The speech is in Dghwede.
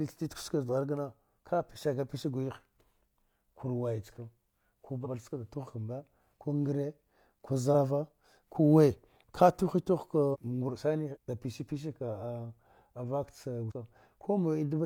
ldre titkwe ska zada ghari ka piska piska ghiya kur wayaca ku babrna ska da tugha ku gre ku zarava kugre ku wi ka tughe tughka wrda shine da pis-pisa ka vka ca wasa chaka, ku mane deva